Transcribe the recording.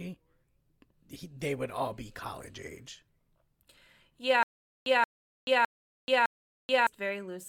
he, they would all be college age. Yeah, very loosely